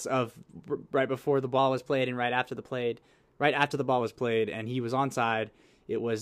of right before the ball was played and right after the played, right after the ball was played, and he was onside. It was